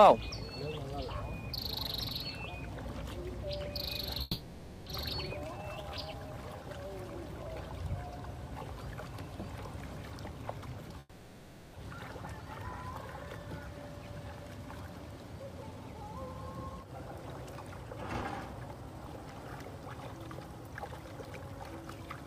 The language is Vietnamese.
không